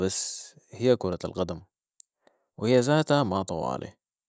بس، هي كورة القدم وهي زاتها ما طوالي.